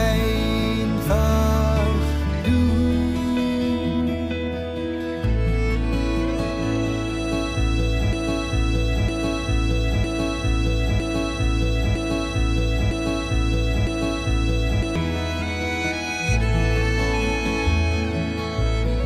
ein